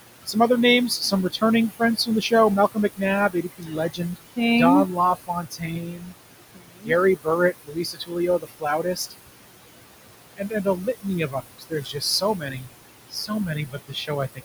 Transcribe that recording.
some other names, some returning friends from the show: Malcolm McNab, ADP legend, King. Don LaFontaine, King, Gary Burritt, Louise Di Tullio, the flautist, and and a litany of others. There's just so many, so many. But the show I think